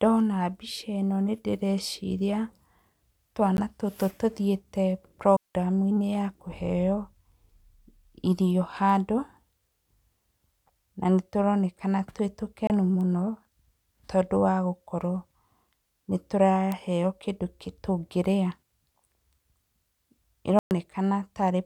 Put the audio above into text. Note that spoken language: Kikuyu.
Ndona mbica ĩno nĩndĩreciria tũana tũtũ tũthiĩte programme -inĩ ya kũheo irio handũ na nĩtũroneka twĩ tũkenu mũno nĩ ũndũ wa gũkorwo nĩtũraheo kĩndũ tũngĩrĩa. ĩronekana tarĩ